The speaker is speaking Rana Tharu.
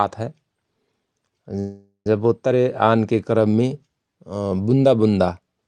आत हय । जव बो तरे आनके क्रममे बुन्दा बुन्दा